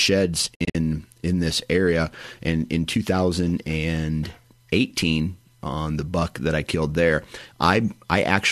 sheds in in this area and in 2018 on the buck that I killed there, I I actually